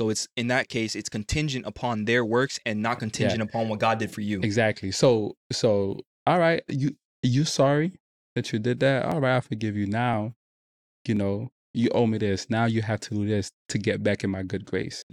So it's in that case, it's contingent upon their works and not contingent yeah. upon what God did for you. Exactly. So so all right, you you sorry that you did that. All right, I forgive you now. You know, you owe me this. Now you have to do this to get back in my good grace.